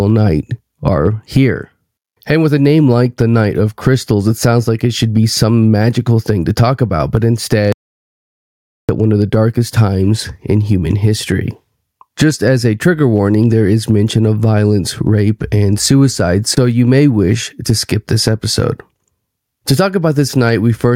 Night are here. And with a name like the Knight of Crystals, it sounds like it should be some magical thing to talk about, but instead, at one of the darkest times in human history. Just as a trigger warning, there is mention of violence, rape, and suicide, so you may wish to skip this episode. To talk about this night, we first